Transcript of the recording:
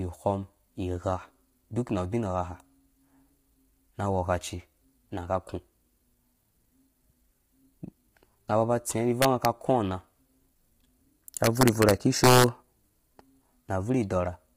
Khɔm, igha, duka nawu ubingha ha na aghwekaci naka kũ nga ba ba tsinga ni ivanga ka kɔɔ anaa abuur bvurha kishoo na buurdɔrha